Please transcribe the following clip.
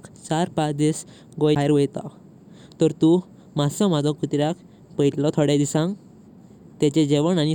चार पास दिवस गोंयचो भार वयत आ। तार तू मस्सो माझो कुतर्याक पायता थोड़े दिवसांग। तेंचें घेवून आनी